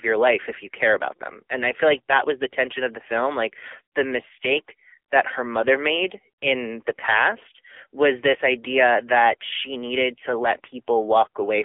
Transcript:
your life if you care about them. And I feel like that was the tension of the film. Like the mistake that her mother made in the past was this idea that she needed to let people walk away